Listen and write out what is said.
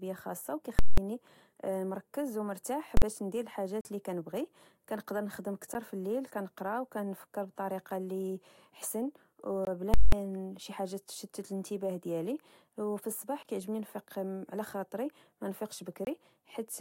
خاصة و كيخليني مركز ومرتاح باش ندير الحاجات اللي كنبغي. كنقدر نخدم كتر فالليل ، كنقرا، وكنفكر بطريقة لحسن بلا ما شحاجة تشتت الإنتباه ديالي. فالصباح، كعجبني نفيق على خاطري، منفيقش بكري منبداش